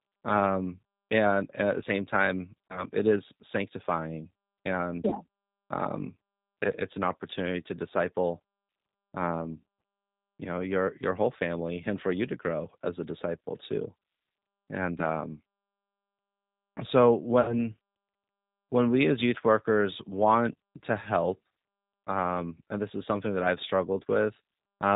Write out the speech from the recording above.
um, and, and at the same time, it is sanctifying, and yeah. um, it, it's an opportunity to disciple, um, you know, your your whole family, and for you to grow as a disciple too, and um, so when when we as youth workers want to help um, and this is something that I've struggled with. Uh,